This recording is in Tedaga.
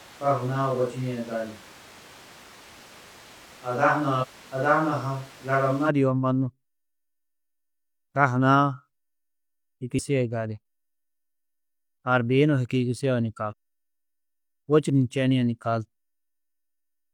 ka hunaã wečinîe gali. Ada hunã ada hunã ha zaga nadio mannu ka hunaã hiki yogusîe gali. Arbiyunu hikyigisîe ni kal wečunu čenîe ni kal.